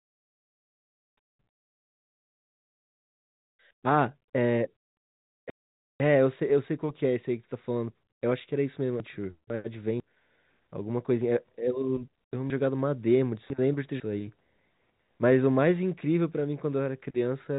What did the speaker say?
Ah, é, É, eu sei, eu sei qual que é esse aí que tu tá falando. Eu acho que era isso mesmo, Adventure. Alguma coisinha. É, Eu, eu me lembro de ter jogado uma demo disso aí. Mas o mais incrível pra mim quando eu era criança